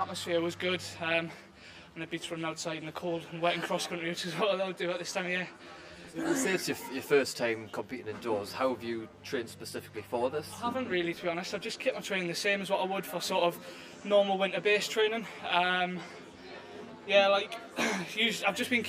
atmosphere was good. Um, and it beats running outside in the cold and wet and cross country, which is what I'll do at this time of year. You say it's your, your first time competing indoors. How have you trained specifically for this? I haven't really, to be honest. I've just kept my training the same as what I would for sort of normal winter base training. Um, yeah, like I've just been